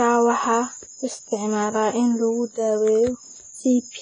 waxaa loo isticmaalaa in lagu daweeyo